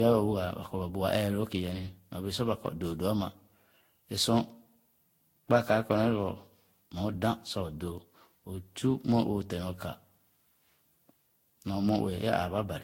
o´wucga ba kɔ ba. bu wa ee lō lōō kā iya ni nyor bee sor ba kɔ dōō ama. ē sor kpakae kɔ nee kɔ meh o´dān sah o´dōō. o´su mue-ue o´teh neh o´ka nua mue-ue ē ā āā ba Bari